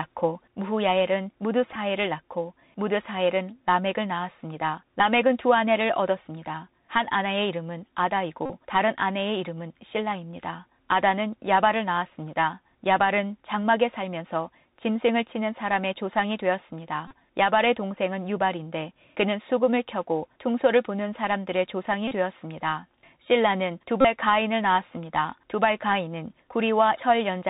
낳고 무후야엘은 무드사엘을 낳고 무드사엘은 라멕을 낳았습니다. 라멕은 두 아내를 얻었습니다. 한 아내의 이름은 아다이고 다른 아내의 이름은 실라입니다. 아다는 야발을 낳았습니다. 야발은 장막에 살면서 짐승을 치는 사람의 조상이 되었습니다. 야발의 동생은 유발인데 그는 수금을 켜고 퉁소를 부는 사람들의 조상이 되었습니다. 신라는 두발 가인을 낳았습니다. 두발 가인은 구리와 철 연장을